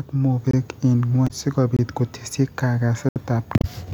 ak mobeek eng' ng'wony, si kobiit kotesyi kagasetapkei.